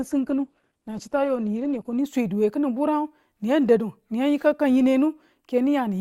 sin kinu nang chita yo ni yidu ni ko ni swedu we kini burangu niyan kwang yinu yika kang yine nu ke ni ya ni